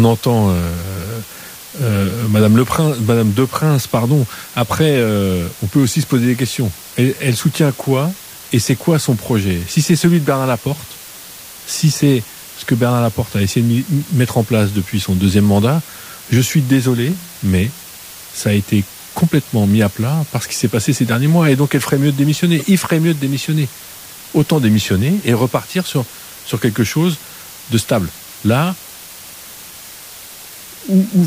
entend euh, euh, Madame, le Madame de pardon. Après, on peut aussi se poser des questions. Elle, soutient quoi et c'est quoi son projet Si c'est celui de Bernard Laporte, si c'est ce que Bernard Laporte a essayé de mettre en place depuis son deuxième mandat, je suis désolé, mais ça a été complètement mis à plat par ce qui s'est passé ces derniers mois. Et donc, elle ferait mieux de démissionner. Il ferait mieux de démissionner. Autant démissionner et repartir sur, sur quelque chose de stable. Là, où,